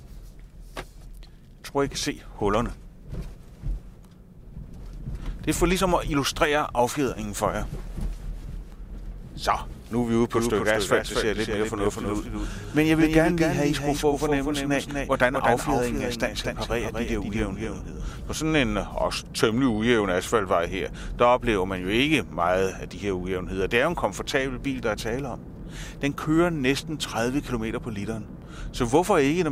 Jeg tror, I kan se hullerne. Det er for ligesom at illustrere affjedringen for jer. Så, nu er vi ude på et stykke asfalt, det ser lidt mere fornuftigt ud. Men jeg vil gerne lige have, at I skulle få fornemmelsen af, hvordan affjedringen er i stand til at parere de der ujævnheder. På sådan en også tømmelig ujævn asfaltvej her, der oplever man jo ikke meget af de her ujævnheder. Det er jo en komfortabel bil, der er tale om. Den kører næsten 30 km på literen. Så hvorfor ikke, når